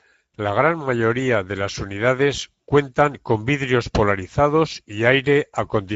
La gran mayoría de las unidades cuentan con vidrios polarizados y aire